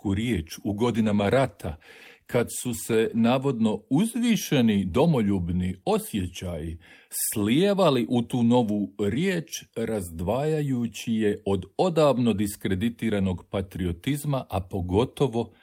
riječ u godinama rata, kad su se navodno uzvišeni domoljubni osjećaji slijevali u tu novu riječ razdvajajući je od odavno diskreditiranog patriotizma, a pogotovo